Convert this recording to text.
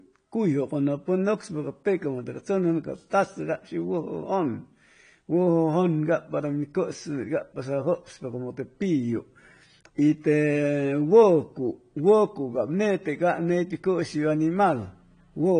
cuyju cuando pun nucspa ca peca'am ca tsunjun cab tasu cab cab shi wuju jun wuju jun cab para min cusu cab pasadu cab cushi animal